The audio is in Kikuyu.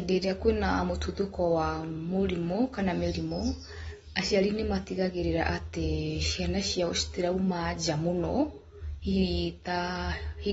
Hĩndĩ ĩrĩa kwĩna mũtuthũko wa mũrimũ kana mĩrimũ, aciari nĩmatigagĩrĩra atĩ ciana ciao citirauma nja mũno, hihi ta